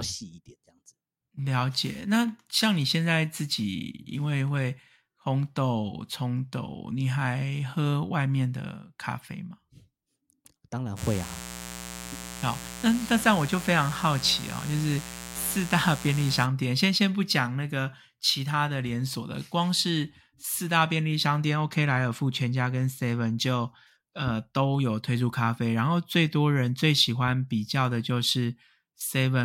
细一点这样子。了解。那像你现在自己因为会烘豆、冲豆，你还喝外面的咖啡吗？当然会啊。好，那那这样我就非常好奇啊，就是。四大 便利商店，先先不讲那个其他的连锁的，光是四大便利商店，OK 莱尔富、全家跟 Seven 就呃都有推出咖啡，然后最多人最喜欢比较的就是 Seven